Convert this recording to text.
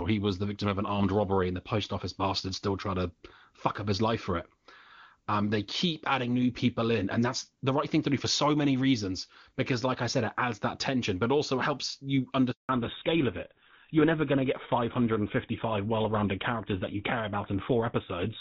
He was the victim of an armed robbery, and the post office bastard still trying to fuck up his life for it. Um, they keep adding new people in, and that's the right thing to do for so many reasons. Because, like I said, it adds that tension, but also helps you understand the scale of it. You're never going to get 555 well rounded characters that you care about in four episodes,